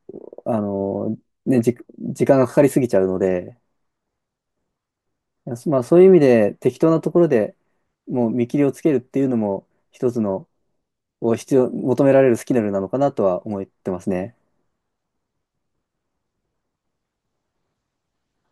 あのーね、じ、時間がかかりすぎちゃうので、まあそういう意味で適当なところでもう見切りをつけるっていうのも一つの、を必要、求められるスキルなのかなとは思ってますね。